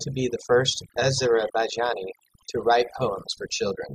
to be the first Azerbaijani to write poems for children.